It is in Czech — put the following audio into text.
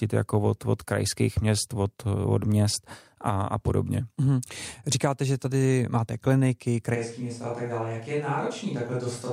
jako od, od krajských měst, od, od měst a, a podobně. Hmm. Říkáte, že tady máte kliniky, krajské města a tak dále. Jak je náročný takhle dostat